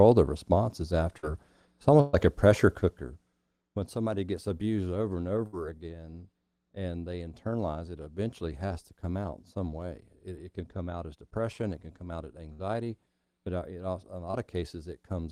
the responses after. It's almost like a pressure cooker. When somebody gets abused over and over again, and they internalize it eventually has to come out some way. It, it, can come out as depression, it can come out as anxiety, but it also, in a lot of cases it comes